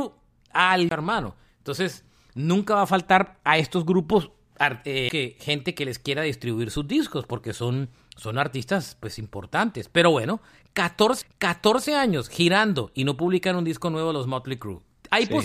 a alguna echar mano. Entonces, nunca va a faltar a estos grupos, eh, que gente que les quiera distribuir sus discos, porque son son artistas pues importantes, pero bueno, 14 años girando y no publican un disco nuevo los Motley Crue. ¿Hay